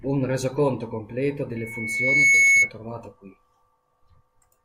Un resoconto completo delle funzioni può essere trovato qui.